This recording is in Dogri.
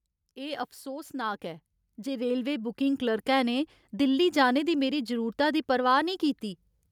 एह् अफसोसनाक ऐ जे रेलवे बुकिंग क्लर्कै ने दिल्ली जाने दी मेरी जरूरता दी परवाह् नेईं कीती